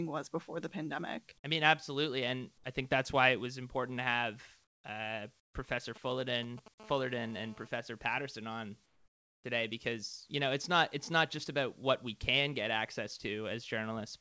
was before the pandemic. I mean, absolutely, and I think that's why it was important to have uh, Professor Fullerton, Fullerton and Professor Patterson on today because you know it's not it's not just about what we can get access to as journalists,